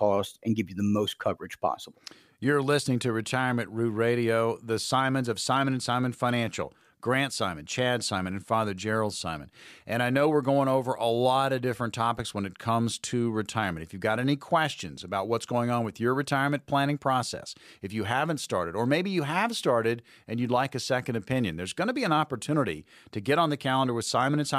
cost and give you the most coverage possible you're listening to retirement rue radio the simons of simon and simon financial Grant Simon, Chad Simon, and Father Gerald Simon. And I know we're going over a lot of different topics when it comes to retirement. If you've got any questions about what's going on with your retirement planning process, if you haven't started, or maybe you have started and you'd like a second opinion, there's going to be an opportunity to get on the calendar with Simon and